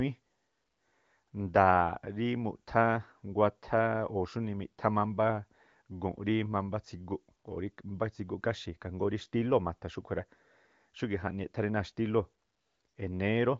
nda̱a̱ꞌ rí mu̱ꞌthá o̱ xúnii miꞌthá mámbá gu̱nꞌ rí mámbá tsiguꞌ o̱ rí mbá tsiguꞌ káxi̱, ikhaa jngóó rí xtílóo̱ ma̱tha̱ xúꞌkhui̱ rá. Xúgi̱ꞌ jaꞌni e̱ꞌthá rí náa̱ xtílióo̱. Enéró,